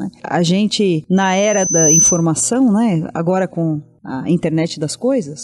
Né? A gente, na era da informação, né, agora com a internet das coisas.